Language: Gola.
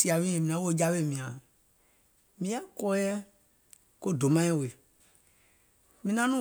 mìŋ naŋ wòò jawèim mìàŋ, mìŋ kɔɔyɛ ko dòmaìŋ weè, mìŋ naŋ nɔŋ